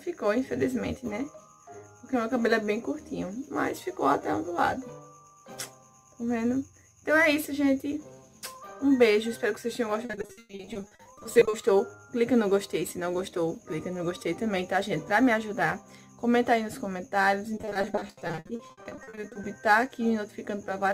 ficou, infelizmente, né? Porque o meu cabelo é bem curtinho, mas ficou até um do lado. Tá vendo? Então é isso, gente. Um beijo, espero que vocês tenham gostado desse vídeo. Se você gostou, clica no gostei. Se não gostou, clica no gostei também, tá, gente? Pra me ajudar, comenta aí nos comentários, interage bastante, que é pro YouTube tá aqui notificando pra várias